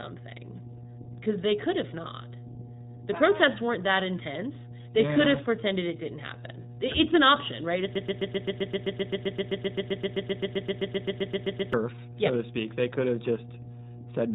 something because they could have not. The protests weren't that intense. They yeah. could have pretended it didn't happen. It's an option, right? Especially turf, so yeah. to speak. They could have just said